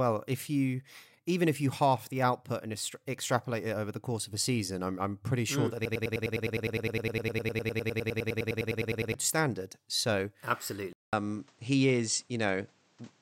well, if you even if you half the output and extrapolate it over the course of a season, I'm I'm pretty sure mm. that the good standard. So absolutely, um, he is you know